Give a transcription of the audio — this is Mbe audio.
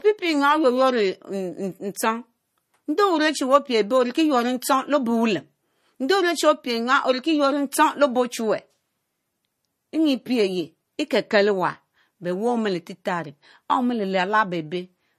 Opiepie enyam oyurr yurr nchong nde wey orue wey opie ebe orikie yuorr nchong le obey wullem; nde orue opie enyam oriki yourr nchong le obey ochuweh eyi epie ye but werey omile tetarri ehn omli lalah bebéy